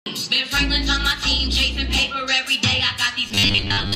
Ben Franklin's on my team, chasing paper every day. I got these million dollar